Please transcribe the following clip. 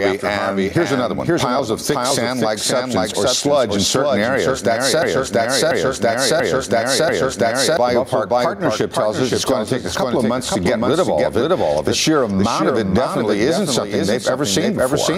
after Harvey, and here's another one. Piles of thick sand-like substance or sludge in certain areas. That sediment Bayou Park Partnership tells us it's going to take a couple of months to get rid of all of it. The sheer amount of it definitely isn't something they've ever seen before.